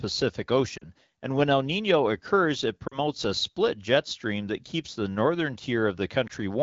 Pacific Ocean. And when El Nino occurs, it promotes a split jet stream that keeps the northern tier of the country